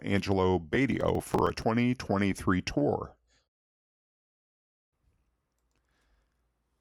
Angelo Batio for a 2023 tour.